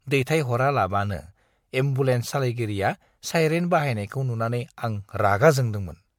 दैथायहरालाबानो ambulance सालायगिरिया siren बाहायनायखौ नुनानै आं रागा जोंदोंमोन।